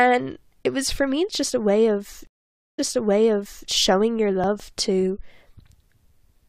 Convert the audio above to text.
And it was for me just a way of showing your love to,